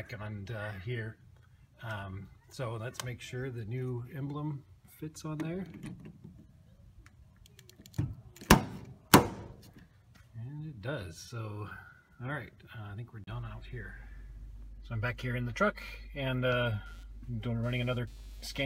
back on uh, here. Um, so let's make sure the new emblem fits on there. And it does. So, all right, uh, I think we're done out here. So I'm back here in the truck and uh, doing running another scan